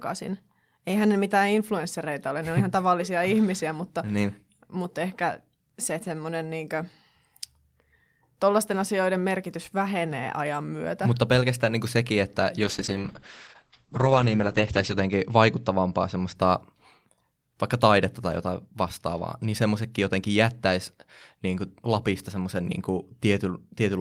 takaisin. Eihän ne mitään influenssereita ole, ne on ihan tavallisia ihmisiä, mutta, niin. mutta ehkä se semmoinen niinkö, tuollaisten asioiden merkitys vähenee ajan myötä. Mutta pelkästään niin kuin sekin, että jos esim. Rovaniemellä tehtäisiin jotenkin vaikuttavampaa semmoista vaikka taidetta tai jotain vastaavaa, niin semmoisetkin jotenkin jättäisi niin kuin Lapista semmoisen niin kuin tietyn,